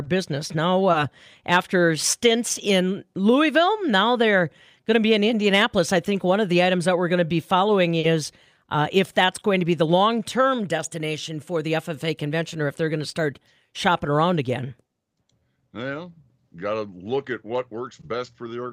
business. Now, uh, after stints in Louisville, now they're going to be in Indianapolis. I think one of the items that we're going to be following is uh, if that's going to be the long term destination for the FFA convention or if they're going to start shopping around again. Well, got to look at what works best for the